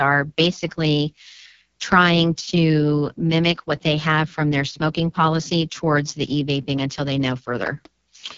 are basically trying to mimic what they have from their smoking policy towards the e vaping until they know further